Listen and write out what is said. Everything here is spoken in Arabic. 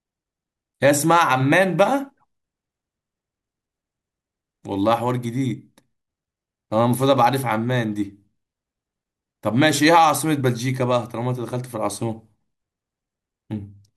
هي اسمها عمان بقى والله حوار جديد انا المفروض ابقى عارف عمان دي طب ماشي ايه عاصمة بلجيكا بقى طالما انت دخلت في العاصمة مم.